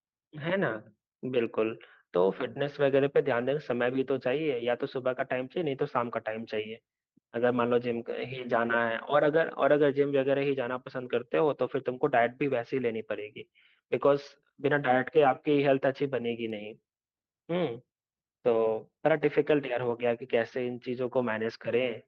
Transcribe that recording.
है ना बिल्कुल तो फिटनेस वगैरह पे ध्यान देना समय भी तो चाहिए या तो सुबह का टाइम चाहिए नहीं तो शाम का टाइम चाहिए अगर मान लो जिम ही जाना है और अगर और अगर जिम वगैरह ही जाना पसंद करते हो तो फिर तुमको डाइट भी वैसे ही लेनी पड़ेगी बिकॉज बिना डाइट के आपकी हेल्थ अच्छी बनेगी नहीं हम्म तो बड़ा डिफिकल्ट यार हो गया कि कैसे इन चीजों को मैनेज करें